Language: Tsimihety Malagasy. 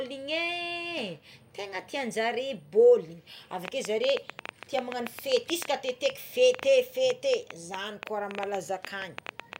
igny é tegna tianjare bol avake zare tia magnagno fety isaka teteky fety fety é zagny koa raha malaza akagny.